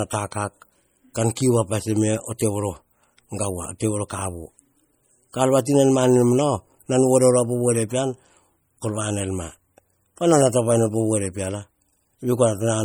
takak kan kiu va pa esa te voro gawa, te voro ka vovo, ka ar vati nan manin nomm nau nan vore kora po vore pian ko ria vanau ma, pa nata pai nor po vore piana ve kora to na